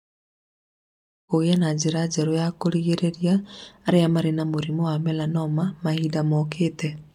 ũcio no ũtũme kũgĩe na njĩra njerũ ya kũrigĩrĩria arĩa marĩ na mũrimũ wa melanoma mahinda mokĩte.